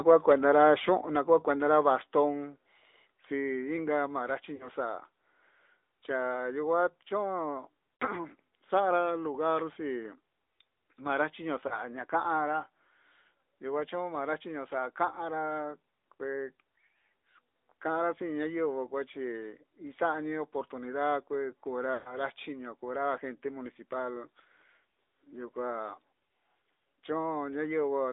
kuu kuenta nrá chun nakua kuenta nrá kuentanrá bastón, xii inka manrachi xa'a ña'a ndikua chun ujum xanra lugar xii manrachi ñoo xa'a ñakanrá, yo'o machón kuanrachi noxa'a kanra kue kuanra xiña'a yo'ó kuchí ixañió oportunida kue kunrá anra chinió kunrá agente municipal yuu kuá chon ña'a yenguó